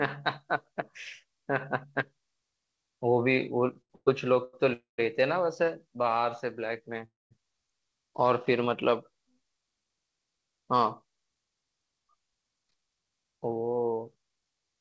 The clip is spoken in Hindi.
वो भी वो कुछ लोग तो लेते हैं ना वैसे बाहर से ब्लैक में और फिर मतलब हाँ ओ